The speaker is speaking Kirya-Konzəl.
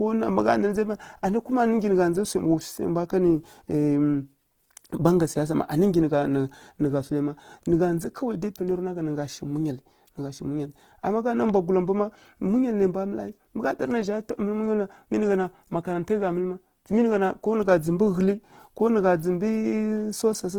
ko anǝ kuma nǝ gha swai ɓai wa swu shi nai mbwa kanǝ banga siyasa mma, anǝ nggyi nǝ gha swu zha ma, nǝ gha ndza dai panai ya ra nwa gha nǝ gha shi munyalǝ, nǝ gha shi munyalǝ amma ma gha nanǝ mbwagula mbu ma munyalǝ nai mbwa mǝlǝ ma ma gha darǝ na zha taɓa mǝlǝ munyalǝw na mi nǝ gha na makarantai gha mǝlǝ ma mi nǝ gha na ko nǝ gha dzǝmbǝ ghǝlǝ ko nǝ gha ndzǝmbǝ saw swa